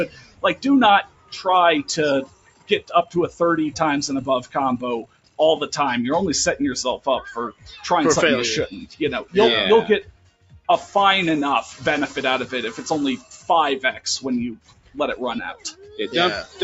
Like, do not try to get up to a 30 times and above combo all the time. You're only setting yourself up for trying for something failure. you shouldn't. You know, you'll yeah. you'll get a fine enough benefit out of it if it's only 5x when you let it run out. Yeah, don't yeah.